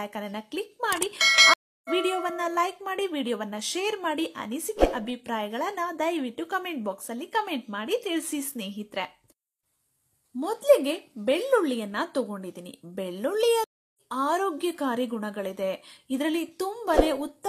ಬೆಲ್ಲೈಕನನ್ನು click ಮಾಡಿ ವಿಡಿಯೋವನ್ನು like ಮಾಡಿ ವಿಡಿಯೋವನ್ನು ಶೇರ್ ಮಾಡಿ ಅನಿಸಿಕೆ ಅಭಿಪ್ರಾಯಗಳನ್ನು ದಯವಿಟ್ಟು ಕಮೆಂಟ್ ಬಾಕ್ಸಲ್ಲಿ ಕಮೆಂಟ್ ಮಾಡಿ ತಿಳಿಸಿ ಸ್ನೇಹಿತರೆ ಮೊದಲಿಗೆ ಬೆಳ್ಳುಳ್ಳಿಯನ್ನು ತಗೊಂಡಿದ್ದೀನಿ ಬೆಳ್ಳುಳ್ಳಿಯಲ್ಲಿ ಆರೋಗ್ಯಕಾರಿ ಗುಣಗಳಿದೆ ಇದರಲ್ಲಿ ತುಂಬಾ